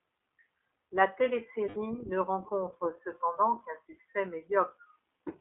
La télé-série ne rencontre cependant qu'un succès médiocre.